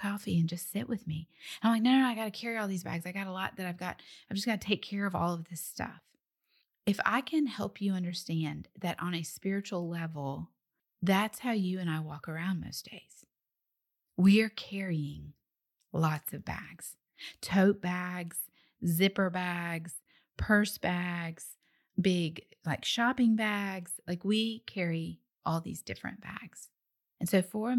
coffee and just sit with me. And I'm like, no, no, no I got to carry all these bags. I got a lot that I've got. I've just got to take care of all of this stuff. If I can help you understand that on a spiritual level, that's how you and I walk around most days. We are carrying lots of bags tote bags, zipper bags, purse bags, big like shopping bags. Like we carry all these different bags. And so, for a